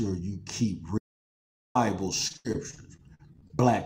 you keep Bible scriptures, black